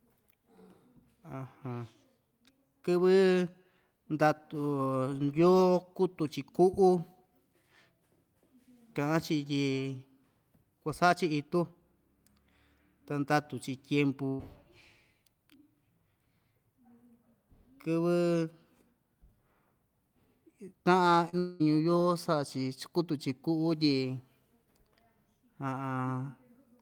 kɨvɨ ndatu ndyoo kutu‑chi ku'u ka'an‑chi tyi kuasa'a‑chi itu ta ndatu‑chi tyempu kɨvɨ ta'an iñu yoo sa'a‑chi chikutu‑chi ku'u tyi